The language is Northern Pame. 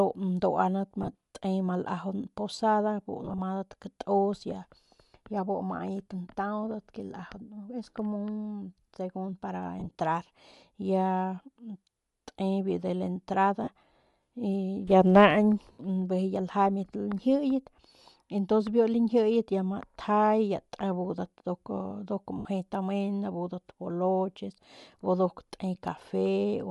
ru nduanat ma te ru lajaun posada ru amadat katus ya bu amayat ntaudat lagaun pues es segun para entrar ya te ya biu entrada ya naañ bijiy ya ljañbat lañjiiyat y ntons biu lañjiiyet ama tjay ya abudat nduk mje tamen abudat boloches o nduk te cafe y